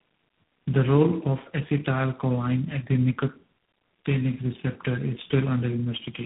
The role of acetylcholine at the nicotinic receptor is still under investigation.